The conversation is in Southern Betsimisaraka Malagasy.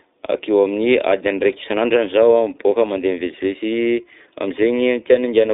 akeo amin'ny adiny raika isan'andro zany zaho an miboaka mandeha mivezivezy am'zegny tiany andihanako.